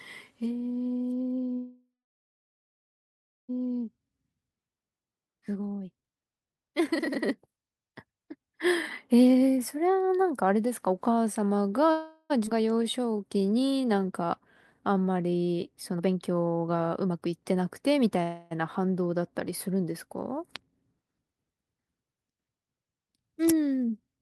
ええすごい。ええそれはなんかあれですか、お母様が自が幼少期になんかあんまりその勉強がうまくいってなくてみたいな反動だったりするんですかうん。